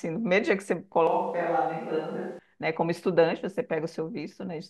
no primeiro dia que você coloca o pé lá na Irlanda, né, como estudante, você pega o seu visto, né, de